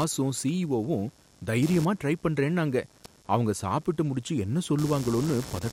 பாசும் CEO வும் தைரியமா try பண்றேன்னாங்க, அவங்க சாப்பிட்டு முடிச்சி என்ன சொல்லுவாங்களோனு